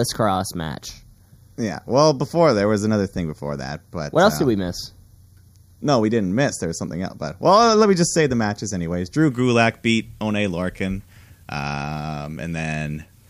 cross match. Yeah. Well, before there was another thing before that, but what else did uh, we miss? No, we didn't miss. There was something else, but well, let me just say the matches anyways. Drew Gulak beat Oney Lorcan, um, and then